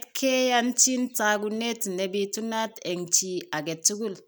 keyachin taakunet ne bitunat en cchii age tugul.